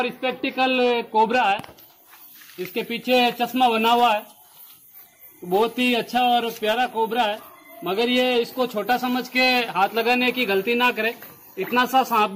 spectacled cobra है इसके पीछे चश्मा बना हुआ है बहुत ही अच्छा और प्यारा कोबरा है मगर ये इसको छोटा समझ के हाथ लगाने की गलती ना करे इतना सा सांप